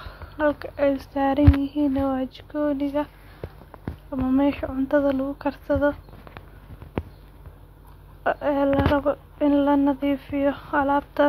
noqon karaan meel ay ku tarmaan bakteeriyada iyo jeermiska keena cudurrada. Marka hore, waa in la soo ururiyaa dhammaan weelasha la isticmaalay sida saxamada, koobabka, mindiyaha, fargeetada, digsiyada iyo maraqa, kadibna lagu